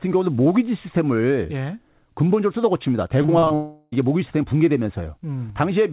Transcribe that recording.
경우도 모기지 시스템을 예. 근본적으로 뜯어고칩니다. 대공황으로 이게 모기지 시스템 붕괴되면서요. 음. 당시에